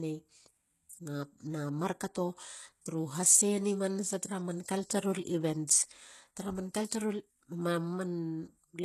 na culture